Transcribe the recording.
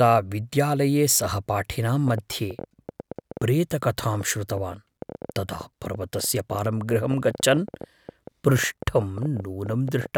विद्यालये सहपाठिनां मध्ये प्रेतकथां श्रुतवान्, तदा पर्वतस्य पारं गृहं गच्छन् पृष्ठं नूनं दृष्टवान्।